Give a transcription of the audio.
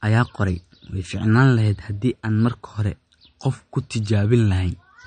ayaa qoray "... way fiicnaan lahayd haddii aan marka hore qof ku tijaabin lahayn."